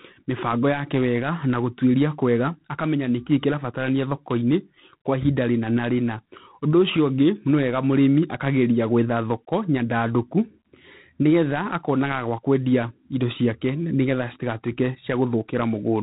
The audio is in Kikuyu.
mĩbango yake wega na gũtuĩria kwega, akamenya nĩkĩ kĩrabatarania thoko-inĩ, kwa ihinda rĩna na rĩna. Ũndũ ũcio ũngĩ, nĩ wega mũrĩmi akageria gwetha thoko nyandandũku, nĩgetha akonaga gwa kwendia indo ciake, nĩgetha citigatuĩke cia gũthũkĩra mũgũnda.